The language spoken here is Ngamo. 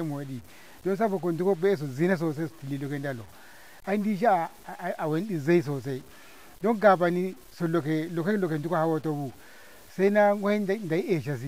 moɗi so saiko kunto babbaye so nzina sosai zogo so dalo andi a wanɗi zei sosai don gabani suleke luko luka diko hawotobu saina gwai dai eshashi,